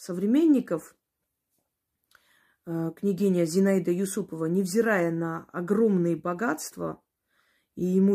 современников, э, княгиня Зинаида Юсупова, невзирая на огромные богатства и